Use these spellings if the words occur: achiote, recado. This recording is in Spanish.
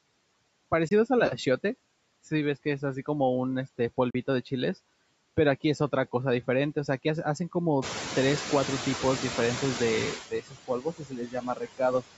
parecidos al achiote. Sí, ves que es así como un este polvito de chiles, pero aquí es otra cosa diferente. O sea, aquí hace- hacen como tres, cuatro tipos diferentes de, de esos polvos y se les llama recado.